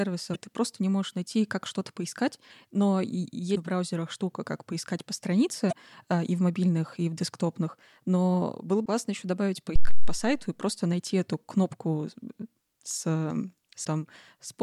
сервисов, ты просто не можешь найти, как что-то поискать. Но есть в браузерах штука, как поискать по странице, а, и в мобильных, и в десктопных. Но было классно еще добавить поискать по сайту и просто найти эту кнопку с с инпутом, с